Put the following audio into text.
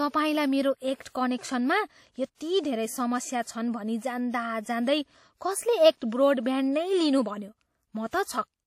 तपाईँलाई मेरो एक्ट कनेक्सनमा यति धेरै समस्या छन् भनी जान्दाजान्दै कसले एक्ट ब्रोडब्यान्ड नै लिनु भन्यो? म त छक्क